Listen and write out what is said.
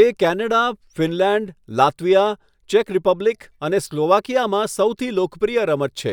તે Canada, Finland, Latvia, ચેક Republic અને સ્લોવાકિયામાં સૌથી લોકપ્રિય રમત છે.